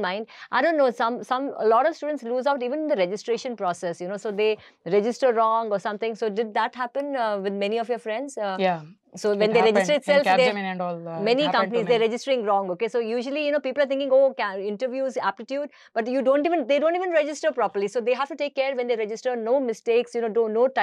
mind. I don't know, some, some, a lot of students lose out even in the registration process, you know, so they register wrong or something. So did that happen uh, with many of your friends? Uh, yeah, so when it they register itself, all, many it companies they're registering wrong. Okay, so usually you know people are thinking, oh, interviews, aptitude, but you don't even they don't even register properly. So they have to take care when they register, no mistakes, you know, do no